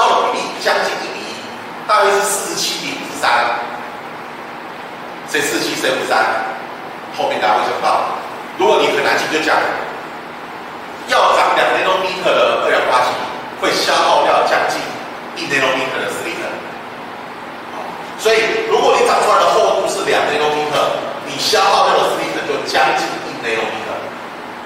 耗的比例将近一比一，大约是四十七比五十三。谁四十七，谁五十三？后面大家会讲到。如果你很难记，就讲，要长两多米克的二氧化氢，会消耗掉将近一多米克的磁力粉。所以如果你长出来的厚度是两多米克，你消耗。将近一厘米了，